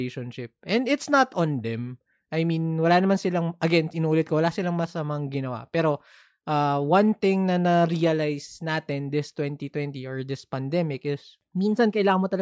relationship. And it's not on them. I mean, wala naman silang, again, inuulit ko, wala silang masamang ginawa. Pero, uh, one thing na na-realize natin this 2020 or this pandemic is, minsan kailangan mo talaga